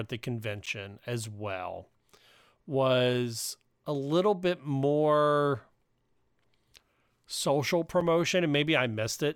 at the convention as well was a little bit more social promotion, and maybe I missed it